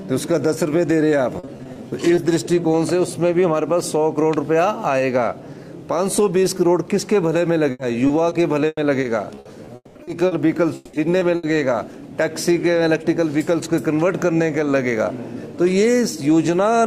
तो उसका दस रुपये दे रहे हैं आप तो इस दृष्टिकोण से उसमें भी हमारे पास सौ करोड़ रुपया आएगा 520 करोड़ किसके भले में लगेगा युवा के भले में लगेगा इलेक्ट्रिकल व्हीकल्स खरीदने में लगेगा टैक्सी के इलेक्ट्रिकल व्हीकल्स को कन्वर्ट करने के लगेगा तो ये योजना